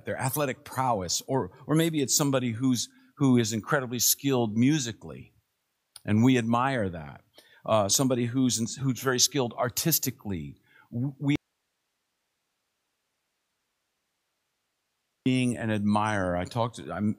their athletic prowess, or, or maybe it's somebody who's, who is incredibly skilled musically and we admire that. Uh, somebody who's, in, who's very skilled artistically, we being an admirer. I talked, I